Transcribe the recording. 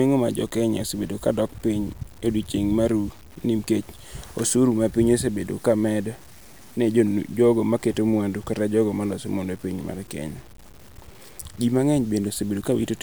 nuengo' ma jokenya osebedo ka dok piny e odiochieng maru nikech osuru ma piny osebedo kamedo ne jogo maketo mwandu kata jogo maloso mwandu e piny mar Kenya, ji mange'ny bende osebedo ka wito